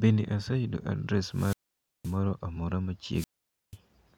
Bende aseyudo adres moro amora machiegni